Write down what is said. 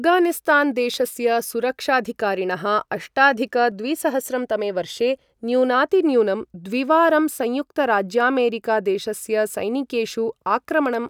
अफ्गानिस्तान् देशस्य सुरक्षाधिकारिणः अष्टाधिक द्विसहस्रं तमे वर्षे न्यूनातिन्यूनं द्विवारं संयुक्तराज्यामेरिका देशस्य सैनिकेषु आक्रमणम्